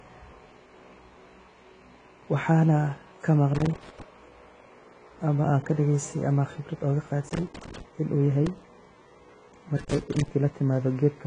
waxana kamaqlay ama kadageystay ama aan khibrad oga qatay in uyahay marka latimadha gedka